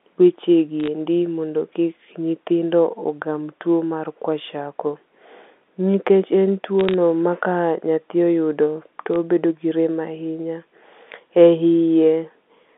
wech gi endi mondo kik nyithindo ogam tuo ma Kwashiorkor. Nikech en tuo no ma ka nyathi oyudo to obedo gi rem ahinya e iye.